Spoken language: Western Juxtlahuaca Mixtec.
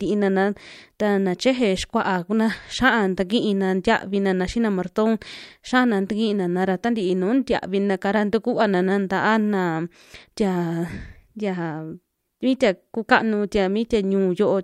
ntiina'na tana na cheje xikua'a kuna xiaa takiina, ntiavina'na xii na marton xa'ana takina'na ra ta ntii nu tiavina'ka ra takuvana'na ntaa naa tia yaa mi tia ku kanu, tia mitia ñu'un yo'o